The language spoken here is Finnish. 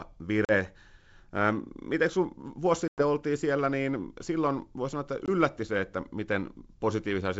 vire. Ähm, miten sun vuosi sitten oltiin siellä, niin silloin voisi sanoa, että yllätti se, että miten positiivisia